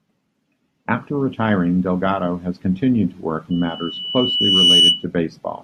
After retiring, Delgado has continued to work in matters closely related to baseball.